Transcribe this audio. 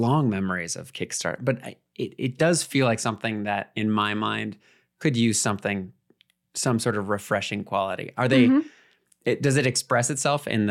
long memories of Kickstarter, but I, it it does feel like something that, in my mind, could use something, some sort of refreshing quality. Are they? Mm-hmm. It, does it express itself in